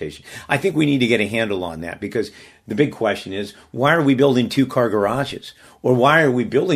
I think we need to get a handle on that because the big question is why are we building two car garages? Or why are we building